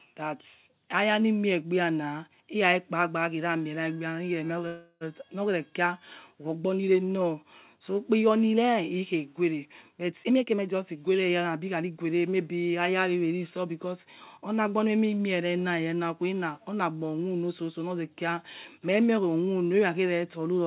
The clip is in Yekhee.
that aya ni mie egbiana̱ irakhekpa̱ gba̱ khiramiera egbiana nor khera kia wo ogbor ni re nor so ikpiyor ni re̱ ikheghumere bet emikheke meh jusi guere eyara na̱ bi kha ri̱ guere mebi ayawewe ekheritso because oni agbor nememimieh erena okhuwina ona agbor o̱ whono sotso no rekia meh mieh kho owhono irakhe re tse o ruyor